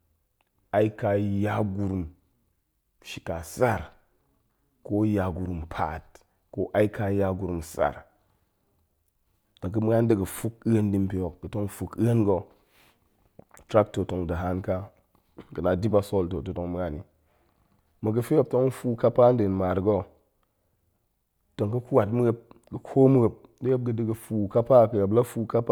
aika yagurum shika sar, ko yagurum paat, ko aika yagurum sar, la ga̱ ma̱an da̱ ga̱ fuk a̱en ɗi pe hok la ga̱ ma̱an da̱ ga̱ fuk a̱en ɗi npe hok ga̱ tong fuk a̱en ga̱ tractor tong da̱ haan ƙa. ga̱na dip a sool to ta̱ tong ma̱an i. na̱ ga̱fe tong fuu ƙapa nɗin maar ga̱, tong ga̱ kwat muop, ga̱ kwo ɗe muop ga̱ da̱ fuu ƙapa hok i, muop la fuu ƙapa